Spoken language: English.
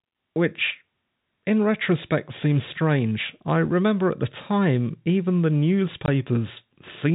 which in retrospect seems strange. I remember at the time even the newspapers seemed